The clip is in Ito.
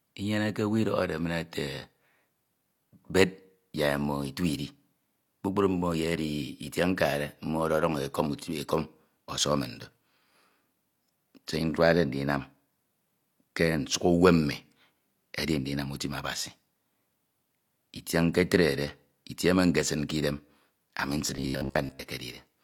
ungeneke owu idọhọde min ete bet yak imo itu idi. Kpukpu mmo eyedi itie nkade mmo ọdọdọñ etọm ono ọsuk min do. Ɛe nduakde ndinam ke nsukho uwem mmi edi ndinam utim Abasi, itie nketede, itie me nkan nkeske idem, ami nein idem nkan nte ekedide.